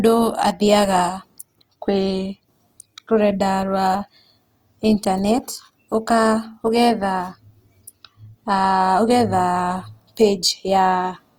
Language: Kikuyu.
athiaga rũrenda rwa intaneti. ũgetha page ya